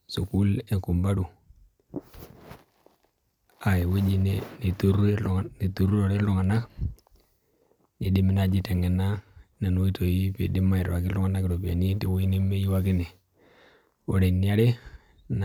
sukul ekumbaru aya ewueji niturhurhie iltung'anak nidimi naji aiteng'ena nena oitoi piidim airhiwaki iltung'anak iropiani oyiewuakini Ore eniare